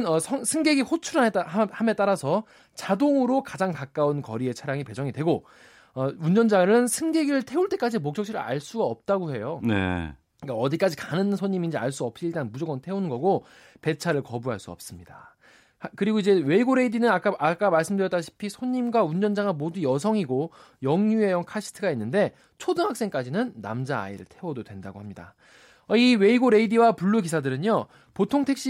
어, 승객이 호출함에 따라서 자동으로 가장 가까운 거리의 차량이 배정이 되고 어, 운전자는 승객을 태울 때까지 목적지를 알 수가 없다고 해요. 네. 그러니까 어디까지 가는 손님인지 알 수 없이 일단 무조건 태우는 거고 배차를 거부할 수 없습니다. 그리고 이제 외고레이디는 아까 아까 말씀드렸다시피 손님과 운전자가 모두 여성이고 영유아형 카시트가 있는데 초등학생까지는 남자 아이를 태워도 된다고 합니다. 어, 이 웨이고 레이디와 블루 기사들은요. 보통 택시